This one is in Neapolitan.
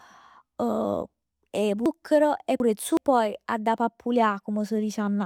pur 'e zucchero e poi adda pappulià comm s' dic a